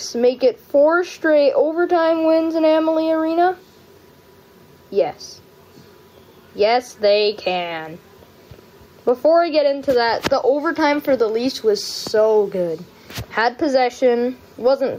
make it four straight overtime wins in Amalie Arena? Yes. Yes, they can before I get into that, the overtime for the Leafs was so good. Had possession, wasn't